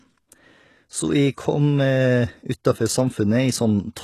Så jeg kom utafor Samfundet i sånn